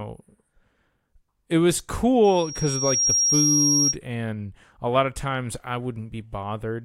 know it was cool because of like the food and a lot of times I wouldn't be bothered.